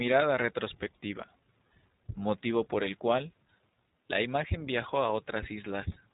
mirada retrospectiva"", motivo por el cual, la imagen viajó a otras islas.